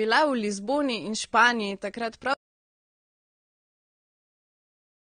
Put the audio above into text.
bila v Lizboni in Španiji takrat prav destinacija